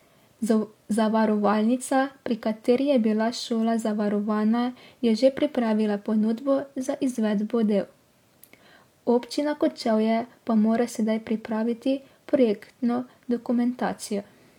Zavarovalnica, pri kateri je bila šola zavarovana, je že pripravila ponudbo za izvedbo del, Občina Kočevje pa mora sedaj pripraviti projektno dokumentacijo.